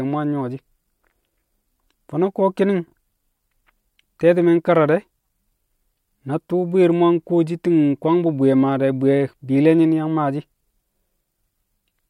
mu̱ yang nyu̱wo̱ shi̱, fo̱no̱ ko̱ ki̱ni̱ng te̱ti̱me̱ nkara de̱ na tṵṵ bwi̱i̱r mu̱ yang kuwoshi ti̱ng nkwang bu̱ bwi̱ye̱ maa de̱, bwi̱ye̱ bi̱i̱le̱yi̱n yang maashi̱ e̱.